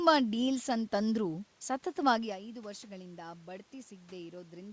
deals ಅನ್ ತಂದ್ರೂ ಸತತವಾಗಿ ಐದು ವರ್ಷಗಳಿಂದ ಬಡ್ತಿ ಸಿಗ್ದೆ ಇರೋದ್ದ್ರಿಂದ